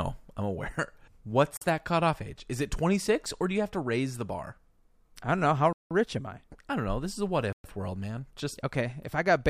know, I'm aware. What's that cutoff age? Is it 26 or do you have to raise the bar? I don't know. How rich am I? I don't know. This is a what if world, man. Just okay. If I got